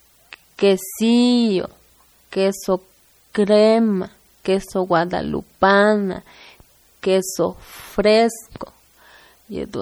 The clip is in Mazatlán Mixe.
quesillo, queso crema, queso duadalupana, queso fresco, yëdun